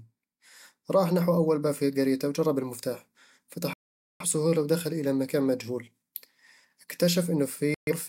راح نحو أول باب في قريته وجرب المفتاح، فتحرك بسهوله ودخل إلى مكان مجهول اكتشف أنه في غرفة